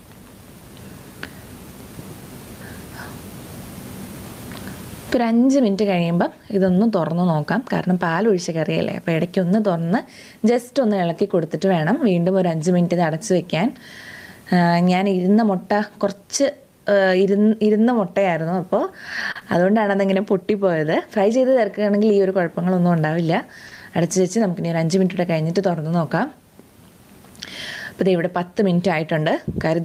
ഒരു അഞ്ച് മിനിറ്റ് കഴിയുമ്പം ഇതൊന്ന് തുറന്ന് നോക്കാം കാരണം പാൽ ഒഴിച്ച കറിയല്ലേ അപ്പോൾ ഇടയ്ക്ക് ഒന്ന് തുറന്ന് ജസ്റ്റ് ഒന്ന് ഇളക്കി കൊടുത്തിട്ട് വേണം വീണ്ടും ഒരു അഞ്ച് മിനിറ്റ് ഇത് അടച്ച് വയ്ക്കാൻ ഞാൻ ഇരുന്ന മുട്ട കുറച്ച് ഇരുന്ന് ഇരുന്ന മുട്ടയായിരുന്നു അപ്പോൾ അതുകൊണ്ടാണ് അതിങ്ങനെ പൊട്ടിപ്പോയത് ഫ്രൈ ചെയ്ത് തിരക്കുകയാണെങ്കിൽ ഈ ഒരു കുഴപ്പങ്ങളൊന്നും ഉണ്ടാവില്ല അടച്ചു വെച്ച് നമുക്കിനി ഒരു അഞ്ച് മിനിറ്റ് കഴിഞ്ഞിട്ട് തുറന്ന് നോക്കാം അപ്പോൾ ഇത് ഇവിടെ പത്ത് മിനിറ്റ് ആയിട്ടുണ്ട് കരുതി